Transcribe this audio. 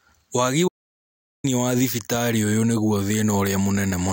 Wagi thĩinĩ wa thibitarĩ ũyũ nĩguo thĩna ũrĩa munene